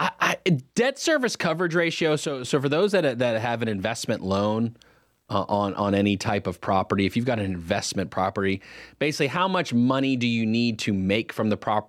I, I, debt service coverage ratio. So, so for those that that have an investment loan uh, on on any type of property, if you've got an investment property, basically how much money do you need to make from the property